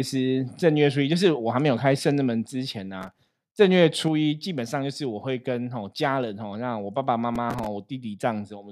实正月初一就是我还没有开生日门之前呢。正月初一基本上就是我会跟吼家人吼，让我爸爸妈妈吼，我弟弟这样子，我们